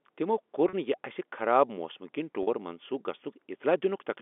تمو کوٚر نہٕ یہ اسہ خراب موسمہٕ کِنۍ ٹور منسوخ گژھنُک اطلاع دِنُك